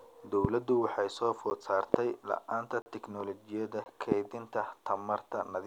Dawladdu waxay soo food saartay la'aanta tignoolajiyada kaydinta tamarta